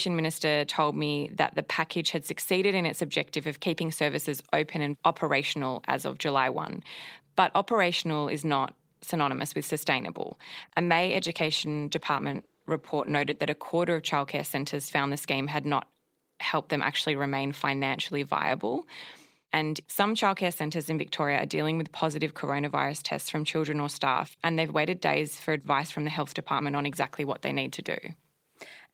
Minister told me that the package had succeeded in its objective of keeping services open and operational as of July 1, but operational is not synonymous with sustainable. A May Education Department report noted that a quarter of childcare centres found the scheme had not helped them actually remain financially viable. And some childcare centres in Victoria are dealing with positive coronavirus tests from children or staff, and they've waited days for advice from the health department on exactly what they need to do.